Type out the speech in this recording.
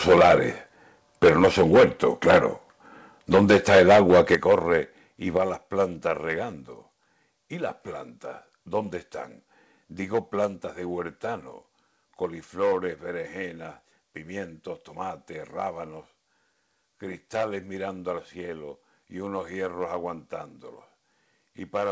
solares, pero no son huertos, claro. ¿Dónde está el agua que corre y va las plantas regando? ¿Y las plantas? ¿Dónde están? digo plantas de huertano, coliflores, berenjenas, pimientos, tomates, rábanos, cristales mirando al cielo y unos hierros aguantándolos. Y para